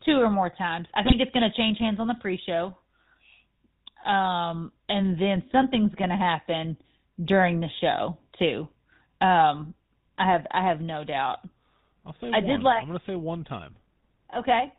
Two or more times. I think it's going to change hands on the pre-show, um, and then something's going to happen during the show too. Um, I have I have no doubt. I'll say I one. did like. I'm going to say one time. Okay.